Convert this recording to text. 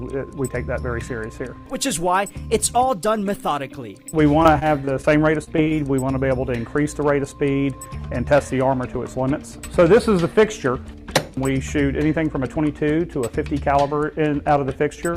it, we take that very serious here. Which is why it's all done methodically. We want to have the same rate of speed. We want to be able to increase the rate of speed and test the armor to its limits. So this is the fixture. We shoot anything from a 22 to a 50 caliber in, out of the fixture.